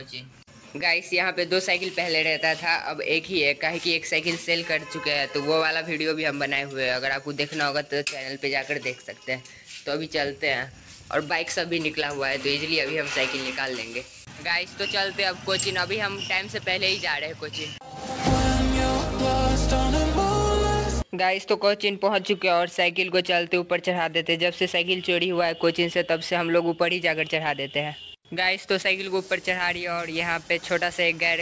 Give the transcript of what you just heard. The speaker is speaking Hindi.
कोचिंग गाइस यहाँ पे दो साइकिल पहले रहता था अब एक ही है कहे कि एक साइकिल सेल कर चुके हैं तो वो वाला वीडियो भी हम बनाए हुए हैं अगर आपको देखना होगा तो चैनल पर जाकर देख सकते हैं तो अभी चलते हैं और बाइक सब भी निकला हुआ है तो इजिली अभी हम साइकिल निकाल लेंगे गाइस तो चलते अब कोचिंग अभी हम टाइम से पहले ही जा रहे हैं कोचिंग गाइस तो कोचिन पहुंच चुके हैं और साइकिल को चलते ऊपर चढ़ा देते हैं जब से साइकिल चोरी हुआ है कोचिन से तब से हम लोग ऊपर ही जाकर चढ़ा देते हैं गाइस तो साइकिल को ऊपर चढ़ा रही है और यहाँ पे छोटा सा एक गैरेज